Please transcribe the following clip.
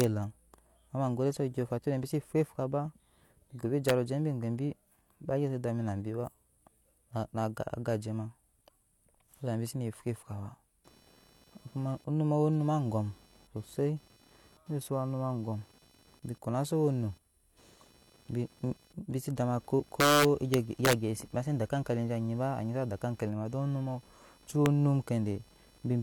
gedan ema gode se ondyɔɔfan tande bisie faa efaa ba bi gave jamo oje bi gebi baygi si dami nabi ba na agajema zodat be se ne fasa efaa ba kuman nummɔ we onmm angon sosai dishi we onum angom bi konase owo num ebisi tama ko gye byasi dakkui ankeli anje anyi ba anyi sa dakki akede